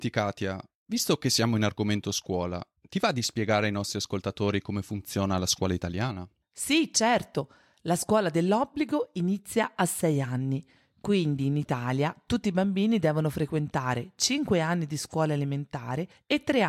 Katia, visto che siamo in argomento scuola, ti va di spiegare ai nostri ascoltatori come funziona la scuola italiana? Sì, certo. La scuola dell'obbligo inizia a 6 anni, quindi in Italia tutti i bambini devono frequentare 5 anni di scuola elementare e 3